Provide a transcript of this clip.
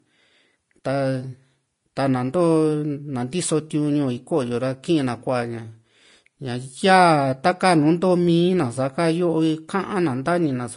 ta ta na into na ntiso tiu´n ñuu iko´yo ra kii´n na kuaa ña ñá yaa taka nùù intomi na saka yo kaa´n na ntanina